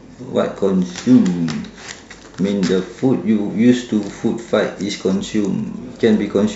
what consume mean the food you use to food fight is consume can be